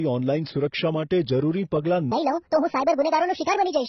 Online સુરક્ષા માટે જરૂરી પગલાં નહીં લઉં, તો હું સાયબર ગુનેગારોનું શિકાર બની જઈશ.